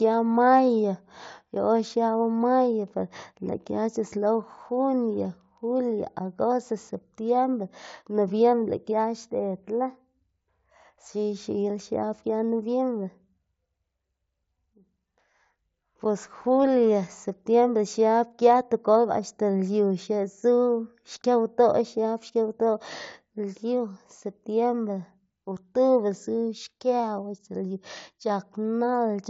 gia mayo yu or xiabu mayo per lëꞌ gia c̲h̲uslo junio, julio, agosto, septiembre, nobiembre lëꞌ gia xdedla x̱iy x̱iyla xiab gia nobiembre, bos julio, septiembre xiab gia tigolpa axta lyu zu xkëwdoꞌ xiab xkëwdoꞌ lyu setiembre, octubre zu xkëw axta lyu c̲h̲ak nal